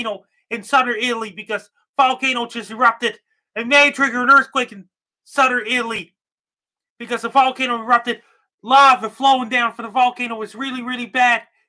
in southern Italy because volcano just erupted and may trigger an earthquake in southern Italy because the volcano erupted. Lava flowing down from the volcano was really, really bad